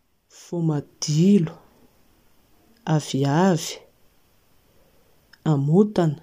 Voamadilo, aviavy, amontana,